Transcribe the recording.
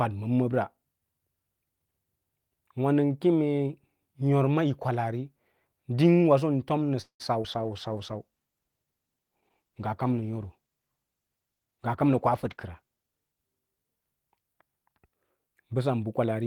faɗ məb məb ra wâ nən keme yôrma yi kwalaari ɗing waso ən tom nə sau sau sau sau ngaa kam nə yôro, ngaa kam nə koa fəd kəra bəsan bə kwalaari